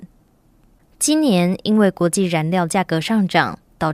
今年因为国际燃料价格上涨，导致